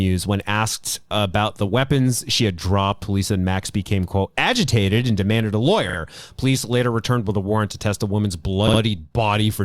When asked about the weapons she had dropped, police and Max became, quote, agitated and demanded a lawyer. Police later returned with a warrant to test the woman's bloodied body for